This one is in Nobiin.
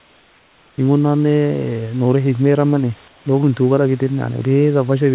engon nanne nouren hikmeara meni, nougen toue galag elin welasan fasha